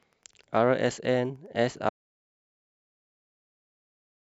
R S N S R